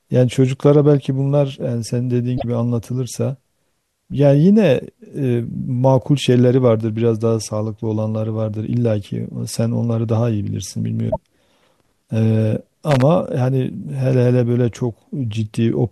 Yani çocuklara belki bunlar yani senin dediğin gibi anlatılırsa yani yine e, makul şeyleri vardır, biraz daha sağlıklı olanları vardır. İlla ki sen onları daha iyi bilirsin bilmiyorum. Eee, ama hani hele hele böyle çok ciddi